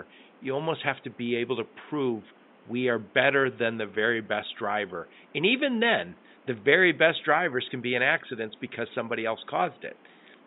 You almost have to be able to prove we are better than the very best driver. And even then, the very best drivers can be in accidents because somebody else caused it.